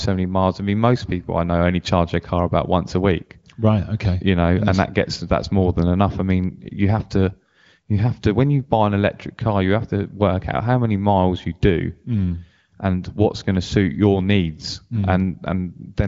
so many miles. I mean, most people I know only charge their car about once a week. Right. Okay. You know, yes. and that gets that's more than enough. I mean, you have to you have to when you buy an electric car, you have to work out how many miles you do. Mm and what's going to suit your needs mm. and and then